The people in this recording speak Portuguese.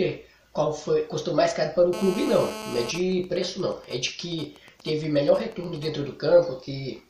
qual foi, custou mais caro para o clube, não. Não é de preço, não. É de que teve melhor retorno dentro do campo, que